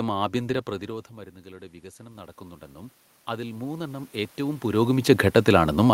ആഭ്യന്തര പ്രതിരോധ മരുന്നുകളുടെ വികസനം നടക്കുന്നുണ്ടെന്നും അതിൽ മൂന്നെണ്ണം ഏറ്റവും പുരോഗമിച്ച ഘട്ടത്തിലാണെന്നും